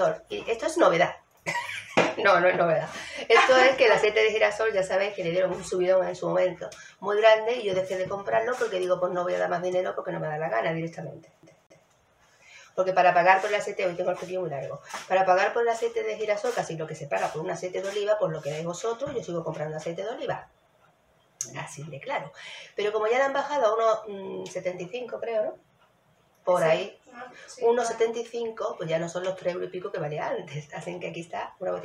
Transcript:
Y esto es novedad. no, no es novedad. Esto es que el aceite de girasol, ya sabéis que le dieron un subidón en su momento muy grande y yo dejé de comprarlo porque digo, pues no voy a dar más dinero porque no me da la gana directamente. Porque para pagar por el aceite, hoy tengo el pedido muy largo, para pagar por el aceite de girasol, casi lo que se paga por un aceite de oliva, por pues lo que dais vosotros, yo sigo comprando aceite de oliva. Así de claro. Pero como ya le han bajado a unos 75, mm, creo, ¿no? por ahí. 1,75, ah, pues ya no son los 3 euros y pico que valía antes. hacen que aquí está una